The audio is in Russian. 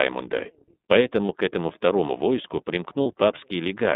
Раймунда, Поэтому к этому второму войску примкнул папский легат